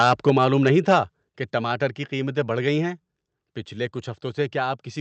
آپ کو معلوم نہیں تھا کہ ٹماٹر کی قیمتیں بڑھ گئی ہیں؟ پچھلے کچھ ہفتوں سے کیا آپ کسی